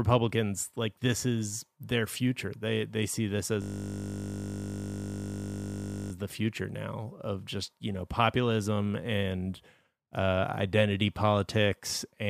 Republicans like this is their future. They they see this as the future now of just you know populism and uh, identity politics